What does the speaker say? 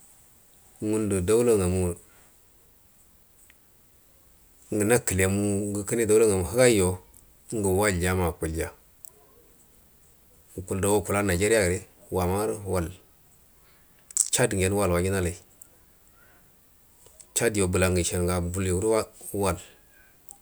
ngandə daula ngamu ngə ngə nakəlemu ngə kəne daula ngəmu həgaiyo ngə waljama a kulja wama a nageria həgaiyo ngə waljama akulja wamaa nageria gəre chad ngen wal wajənalai chad yo bəla isanəga bul you do wal